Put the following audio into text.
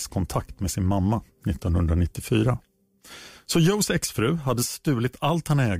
kontakt med sin mamma 1994. Så Joes exfru hade stulit allt han ägde